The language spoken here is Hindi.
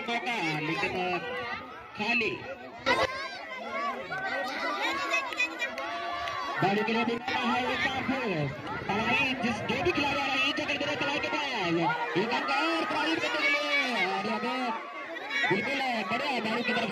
मौका लेकिन खाली बॉडी के लिए भी मैला है ये काफी तलाई जिस जो भी खिलाड़ी आ रहा है ये चक्कर दे रहा के पास ये काम का और तलाई करने के लिए और यहाँ बिल्कुल है बड़े हमारी की तरफ